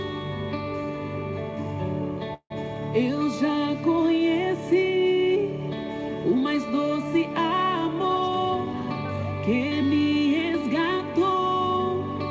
eu já conheci o mais doce amor que me resgatou